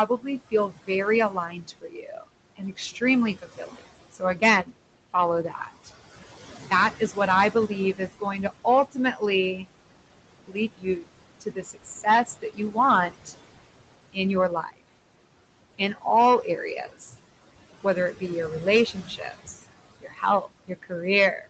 probably feel very aligned for you and extremely fulfilling. So, again, follow that. That is what I believe is going to ultimately lead you to the success that you want in your life in all areas, whether it be your relationships, your health, your career,